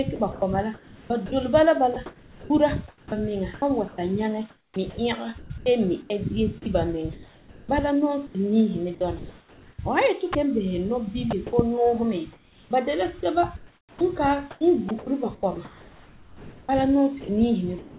wɛke ba kɔma la, ba doli ba la bala gura ba miŋa me ha wa ta nyaŋɛ mi ɛgɛ bee mi ɛ dia di ba miŋa ba la nɔɔ ti niihi me bɔna. Hu han yeti hu kelum bisɛ nɔbibihi koo nɔɔhi ba de la sɛba n ka gu'ura ba kɔma bala nɔɔ ti niihi mi